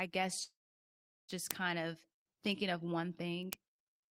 guess just kind of thinking of one thing, I definitely wish